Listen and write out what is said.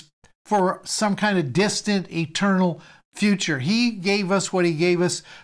for some kind of distant, eternal future. He gave us what He gave us